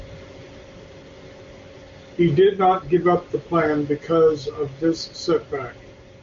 He did not give up the plan because of this setback.